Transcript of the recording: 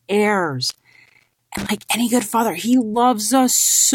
heirs. And like any good father, he loves us so